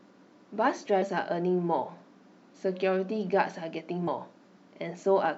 bus drivers are earning more security guards are getting more and so are